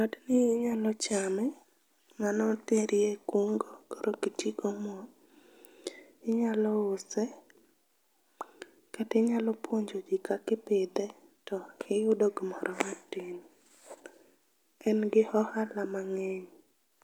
Alot ni inyalo chame, mano terie kungo koro ok itii gi omuom, inyalo use kata inyalo puonjo jii kaka ipidhe tiyudo gimoro matin. En gi ohala mangeny